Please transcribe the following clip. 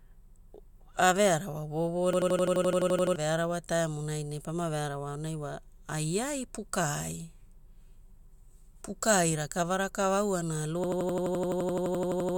ave arawa ovoovo vearawa taimunai ne pama vearawa aonai wa aiai, puka ai. Puka ai rakava rakava, au ana aluali